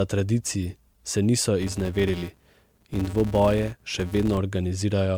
tradiciji se niso izneverili in dvoboje še vedno organizirajo